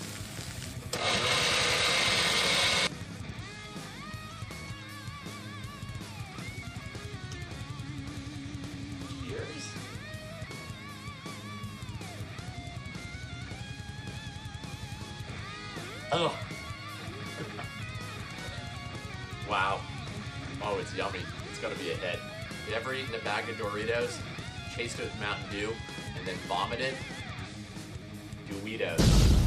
Oh. wow. Oh, it's yummy. It's gonna be a hit. you ever eaten a bag of Doritos, chased it with Mountain Dew, and then vomited? Dewitos.